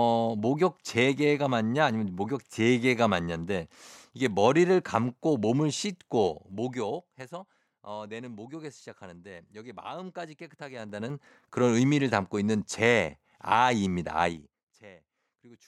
어목욕재계가 맞냐 아니면 목욕재계가 맞냐인데 이게 머리를 감고 몸을 씻고 목욕해서 어 내는 목욕에서 시작하는데 여기 마음까지 깨끗하게 한다는 그런 의미를 담고 있는 재 아이입니다 아이 재 그리고